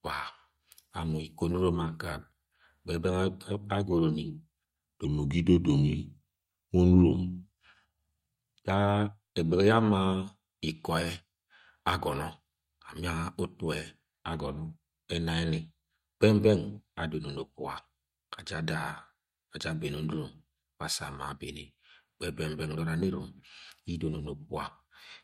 wla-a- awwa lkọ onurom akɨb ẹgbẹ bẹng ag-agoroni domoga ido doni onurom ga ẹgbẹ yẹ ama ikọ yẹ agọnọ ana utu yẹ agọnọ ẹna yẹ ni, bẹng bẹng adọnọ ẹna yẹ ni, bẹng bẹng adono ni okpuga aja ada-a aja abene onuron wẹ asa ania abene ẹgbẹ bẹng nọrọ aneroni idono ni okpuga